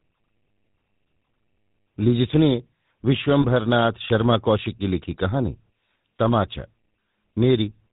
लीजिए सुनिए विश्वंभरनाथ शर्मा कौशिक की लिखी कहानी तमाचा मेरी